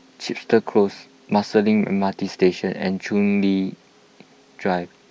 Chepstow Close Marsiling M R T Station and Soon Lee Drive